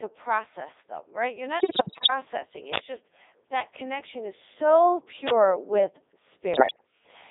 to process them, right? You're not even processing. It's just that connection is so pure with spirit.